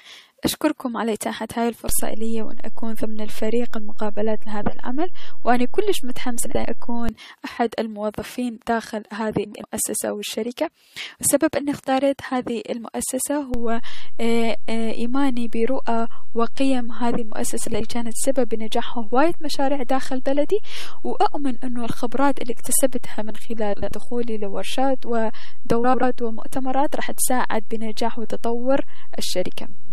اشكركم على اتاحة هاي الفرصة اليا و ان اكون ضمن الفريق المقابلات لهذا العمل, و اني كلش متحمسة ان اكون احد الموظفين داخل هذي المؤسسة او الشركة, و السبب انو اختاريت هذي الشركة هو اي-اي ايماني برؤى و قيم هذي المؤسسة الي جانت سبب بنجاح هواية مشاريع داخل بلدي، و اؤمن انو الخبرات الي اكتسبتها من خلال دخولي لورشات و دورات و مؤتمرات راح تساعد بنجاح و تطور الشركة.